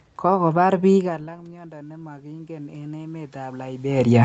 Kokobar biik alak myondo ne mangingen eng' emet ab liberia